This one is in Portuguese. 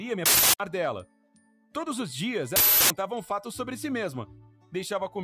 me aproximar dela. Todos os dias ela me contava um fato sobre si mesma, deixava